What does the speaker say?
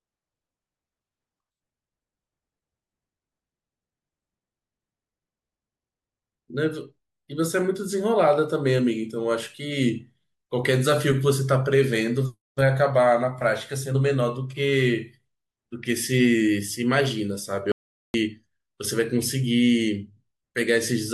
né? E você é muito desenrolada também, amiga. Então, eu acho que qualquer desafio que você está prevendo vai acabar na prática sendo menor do que do que se, se imagina, sabe? que você vai conseguir pegar esses